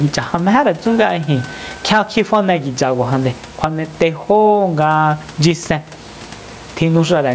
kicha ja mejere tsú nga ijin kjia kjifane kicha kuajande kjuane tejó nga chyisen tjinux'are